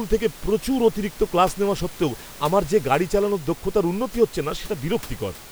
থেকে প্রচুর অতিরিক্ত ক্লাস নেওয়া সত্ত্বেও আমার যে গাড়ি চালানোর দক্ষতার উন্নতি হচ্ছে না সেটা বিরক্তিকর।